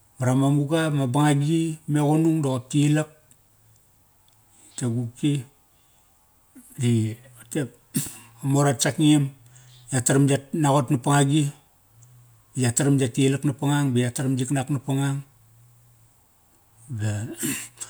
marama muga, ma bangagi, bame qunung da qop tki ilak, yetk e guki. Di rote ma mor at sakngem. Ya taram yat naqot nap pangagi. Ya taram ya tilak napangang ba ya taram yik nak napangang. Ba